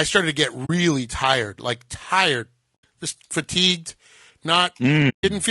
I started to get really tired, like tired, just fatigued. Not mm. didn't feel